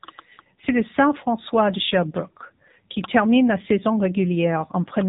C’est le Saint-François de Sherbrooke qui termine la saison régulière en première